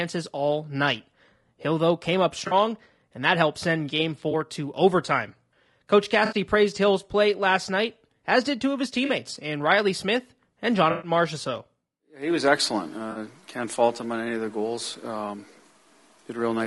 chances all night. Hill, though, came up strong, and that helped send Game 4 to overtime. Coach Cassidy praised Hill's play last night, as did two of his teammates, in Reilly Smith and Jonathan Marchessault. He was excellent. Uh, can't fault him on any of the goals. Um, did a real nice